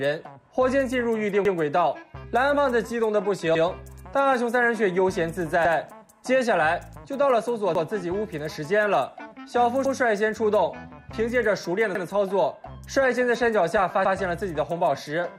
人。火箭进入预定轨道，蓝胖子激动的不行，大熊三人却悠闲自在。接下来就到了搜索自己物品的时间了，小夫率先出动，凭借着熟练的操作，率先在山脚下发现了自己的红宝石，